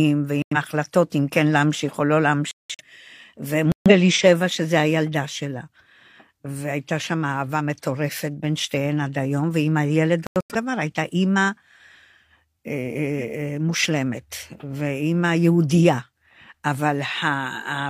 ועם ההחלטות אם כן להמשיך או לא להמשיך, ומול אלישבע, שזה הילדה שלה. והייתה שם אהבה מטורפת בין שתיהן עד היום, ועם הילד דבר, הייתה אימא אה, אה, אה מושלמת, ואימא יהודייה. אבל